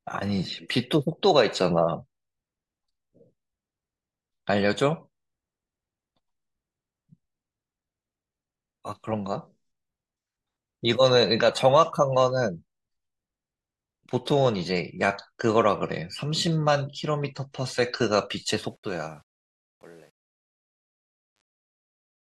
아니지. 빛도 속도가 있잖아. 알려줘? 아, 그런가? 이거는, 그러니까 정확한 거는 보통은 이제 약 그거라 그래. 30만 킬로미터 퍼 세크가 빛의 속도야, 원래. 근데 정답은